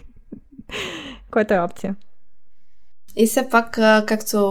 което е опция. И все пак, както,